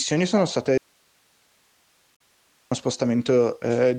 emissioni sono state spostamento eh,